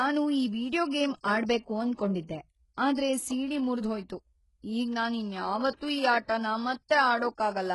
ನಾನು ಈ video game ಆಡ್ಬೇಕು ಅನ್ಕೊಂಡಿದ್ದೆ, ಆದ್ರೆ ಸಿ.ಡಿ. ಮುರ್ದ್‌ಹೋಯ್ತು. ಈಗ ನಾನ್ ಇನ್ಯಾವತ್ತೂ ಈ ಆಟನ ಮತ್ತೆ ಆಡೋಕಾಗಲ್ಲ.